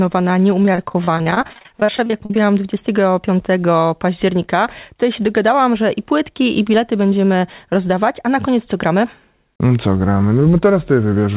zaplanowana nieumiarkowania. W Warszawie, jak mówiłam, 25 października. Tutaj się dogadałam, że i płytki, i bilety będziemy rozdawać. A na koniec co gramy? Mm, co gramy? No teraz ty wybierz